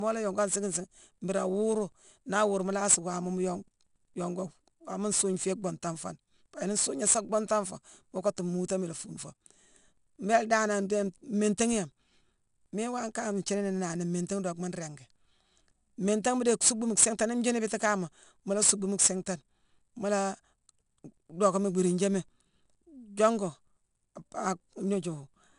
Moola yongoo an nséékine nsiigh, mbiiri aa wuuru. Naa awuuru, mu laasi waama mu yong- yongoo, waama nsuugne féé bhuunghtang fooni. Pabia nii nsuugna sa bhuunghtang foo, mu kottu mmuutoma ila fuune foo. Mbéélé danane dii mmintéghi yame, miine waame kanama ngniini ni nnéé, nawu mmiintéghi dockma nringi. Mmiintéghi mu déye suuckbumi siinghtane, nii njiini biitikanghma, mu la suuckbumi siightane, mu la dhockami mbiiri njiini, jongu- ap- ap- a-